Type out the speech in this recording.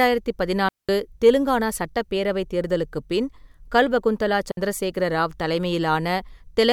இரண்டாயிரத்தி பதினான்கு தெலுங்கானா சட்டப்பேரவைத் தேர்தலுக்குப் பின், கல்வகுந்தலா சந்திரசேகர ராவ் தலைமையிலான